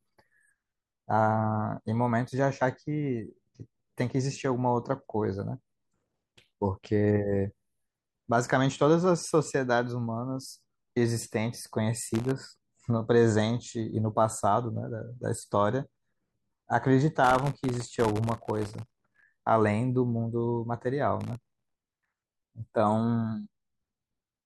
a em momentos de achar que, que tem que existir alguma outra coisa, né? Porque basicamente todas as sociedades humanas existentes, conhecidas no presente e no passado, né, da, da história, acreditavam que existia alguma coisa além do mundo material, né? Então,